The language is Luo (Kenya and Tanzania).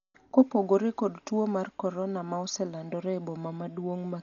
kopogore kod tuo mar korona ma oselandore e boma maduong' ma